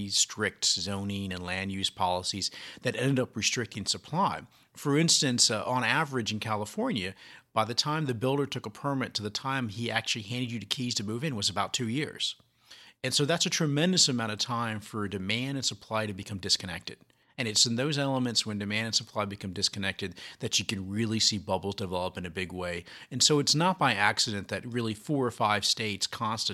strict zoning and land use policies that ended up restricting supply. For instance, uh, on average in California, by the time the builder took a permit to the time he actually handed you the keys to move in was about two years. And so that's a tremendous amount of time for demand and supply to become disconnected. And it's in those elements when demand and supply become disconnected that you can really see bubbles develop in a big way. And so it's not by accident that really four or five states constitute